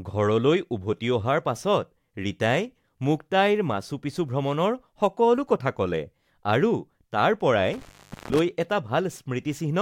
ঘৰলৈ উভতি অহাৰ পাছত ৰীতাই মোক তাইৰ মাচু পিচু ভ্ৰমণৰ সকলো কথা ক’লে আৰু তাৰ পৰাই মোলৈ এটা ভাল স্মৃতিচিহ্নও